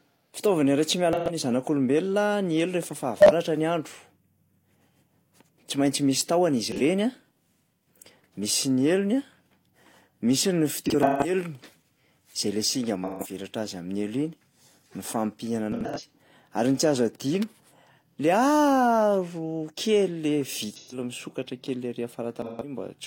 Fitaovana iray tsy miala amin'ny zanak'olombelona ny elo rehefa fahavaratra ny andro. Tsy maintsy misy tahony izy ireny a, misy ny elony a, misy ny fitoeran'ny elony zay lay singa mampivelatra azy amin'ny elo iny, ny fampihana anazy ary ny tsy azo adino le aro kely- le vy kely misokatra kely ery afaratampony iny mba tsy